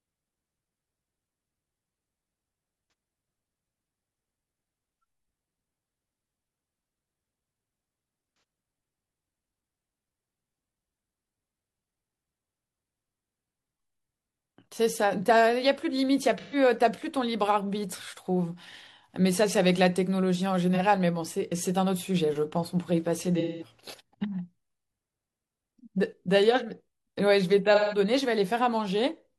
c'est ça. Il y a plus de limites, il y a plus, euh, t'as plus ton libre arbitre, je trouve. Mais ça, c'est avec la technologie en général. Mais bon, c'est c'est un autre sujet. Je pense qu'on pourrait y passer des D- D'ailleurs, je ouais, je vais t'abandonner, je vais aller faire à manger.